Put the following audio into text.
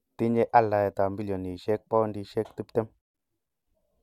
Tinye aldaet ap milionishek poundikshek 20.